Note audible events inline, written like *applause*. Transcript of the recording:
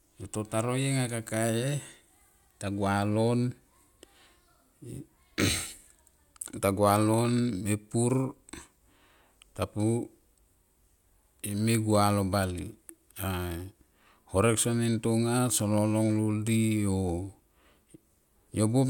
tito ta roie me kakae ta gua lon *noise* ta gua lon mepur tapu e me gua lo bale time horek son nin tonga son lolong o yo buop